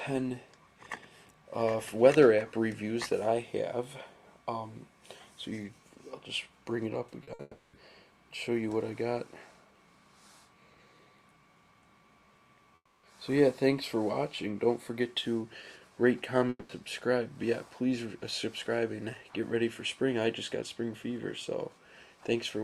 10 of weather app reviews that I have. Um, so you, I'll just bring it up again, show you what I got. So yeah, thanks for watching. Don't forget to rate, comment, subscribe. Yeah, please uh, subscribe and get ready for spring. I just got spring fever, so thanks for